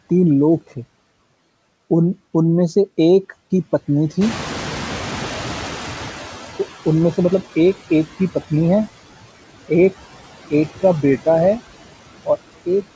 तीन लोग थे उन उनमें से एक की पत्नी थी तो उनमें से मतलब एक एक की पत्नी है एक एक का बेटा है और एक